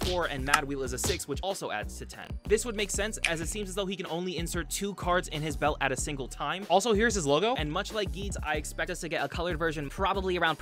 4 and Mad Wheel is a 6, which also adds to 10. This would make sense as it seems as though he can only insert two cards in his belt at a single time. Also, here's his logo, and much like Geats, I expect us to get a colored version probably around